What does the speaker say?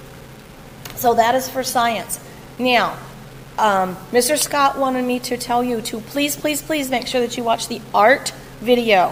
So that is for science. Now, um, Mr. Scott wanted me to tell you to please, please, please make sure that you watch the art video